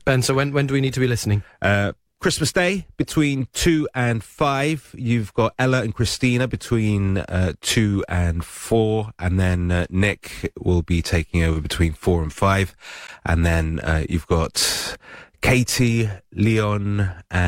Ben, so when, when do we need to be listening? Uh, Christmas Day between 2 and 5. You've got Ella and Christina between uh, 2 and 4. And then uh, Nick will be taking over between 4 and 5. And then uh, you've got Katie, Leon,